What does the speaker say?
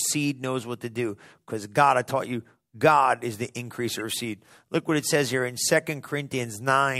seed knows what to do because God, I taught you, God is the increaser of seed. Look what it says here in 2 Corinthians 9,